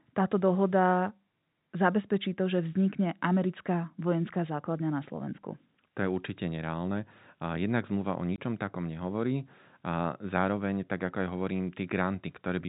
táto dohoda zabezpečí to, že vznikne americká vojenská základňa na Slovensku. To je určite nereálne. Jednak zmluva o ničom takom nehovorí. A zároveň, tak ako aj hovorím, tie granty, ktoré by